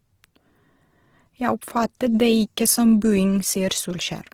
- Jeg oppfattet det ikke som buing, sier Solskjær.